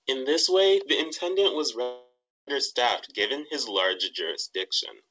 In this way, the Intendant was understaffed given his large jurisdiction.